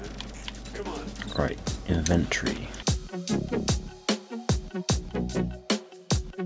Right, inventory.